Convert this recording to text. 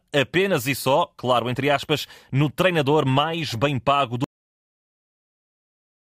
apenas e só, claro, entre aspas, no treinador mais bem pago do